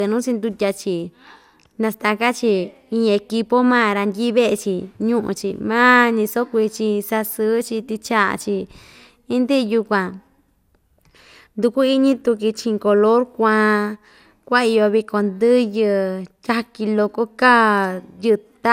nuu chindutya‑chi nastaka‑chi iin equipu maa randɨꞌɨ veꞌe‑chi ñuꞌu‑chi maa‑ñi soo kuichin sasɨɨ‑chi tɨchaꞌa‑chi indɨꞌɨ yukuan ndukuꞌun iñi tuku chiꞌin color kuan kuaꞌa iyo viko ndɨyɨ tyaki loko kaa yɨꞌɨ